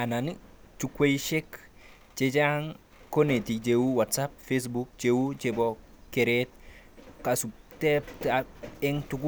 anan chukwaishek cheingen konetik cheu WhatsApp, Facebook, cheu chebo keret kasubetabke eng tuguk